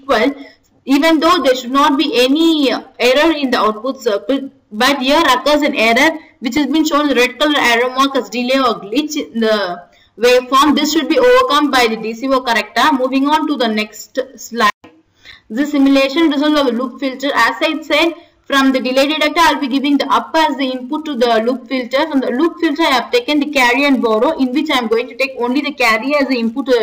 equal even though there should not be any error in the output circuit but here occurs an error which has been shown red color arrow mark as delay or glitch in the waveform. This should be overcome by the DCO corrector. Ah? Moving on to the next slide. The simulation result of a loop filter. As I said, from the delay detector, I'll be giving the up as the input to the loop filter. From the loop filter, I have taken the carry and borrow, in which I'm going to take only the carry as the input to the